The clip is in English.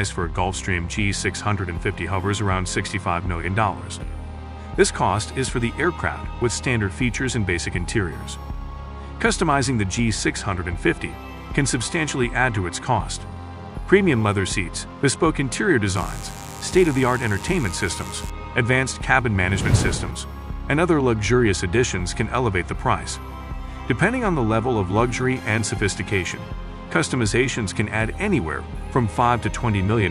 for a Gulfstream G650 hovers around $65 million. This cost is for the aircraft with standard features and basic interiors. Customizing the G650 can substantially add to its cost. Premium leather seats, bespoke interior designs, state-of-the-art entertainment systems, advanced cabin management systems, and other luxurious additions can elevate the price. Depending on the level of luxury and sophistication, customizations can add anywhere from 5 to $20 million